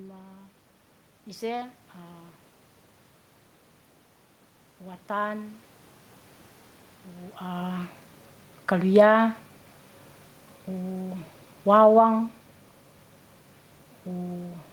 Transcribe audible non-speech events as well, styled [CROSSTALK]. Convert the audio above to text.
ma ise [HESITATION] watan wu [HESITATION] kaluya, wu wawang, wu